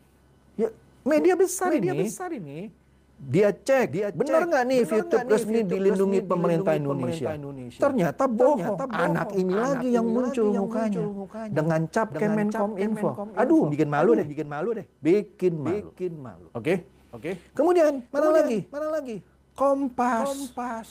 Ya, media besar ini, dia cek, benar nggak nih YouTube resmi dilindungi pemerintah Indonesia? Ternyata bohong, anak ini lagi yang muncul mukanya dengan cap Kemenkominfo. Aduh, bikin malu deh bikin malu. Oke. Kemudian mana lagi? Kompas.